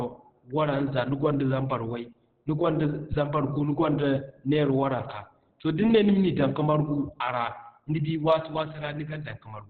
waranza, ni gonda zambar way, ni gonda zambar gu, ni gonda naira waranka, to din ne nimi dan ka margu a ra, nidi waasu waasu ra ni gan dan ka margu.